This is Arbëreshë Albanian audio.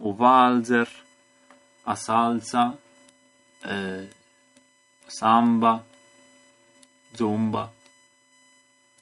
u valxer, a salsa, samba, xumba.